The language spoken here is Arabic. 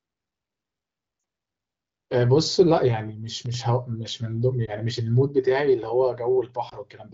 آه، بص لا يعني مش مش هو مش من ضمن يعني مش المود بتاعي اللي هو جو البحر والكلام ده